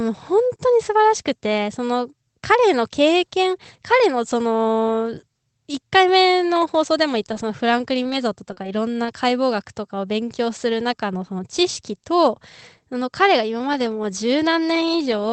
当に素晴らしくてその彼の経験彼のその1回目の放送でも言ったそのフランクリン・メゾットとかいろんな解剖学とかを勉強する中のその知識とその彼が今までも十何年以上